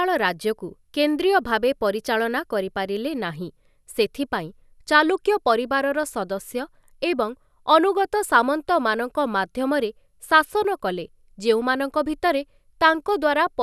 ରାଜ୍ୟକୁ କେନ୍ଦ୍ରୀୟ ଭାବେ ପରିଚାଳନା କରିପାରିଲେ ନାହିଁ, ସେଥିପାଇଁ ଚାଲୁକ୍ୟ ପରିବାରର ସଦସ୍ୟ ଏବଂ ଅନୁଗତ ସାମନ୍ତମାନଙ୍କ ମାଧ୍ୟମରେ ଶାସନ କଲେ, ଯେଉଁମାନଙ୍କ ଭିତରେ ତାଙ୍କ ଦ୍ୱାରା